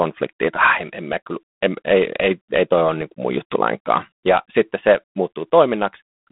konfliktia, että ah, en, en mä kyllä, en, ei, ei, ei toi ole niin kuin mun juttu lainkaan. Ja sitten se muuttuu toiminnaksi,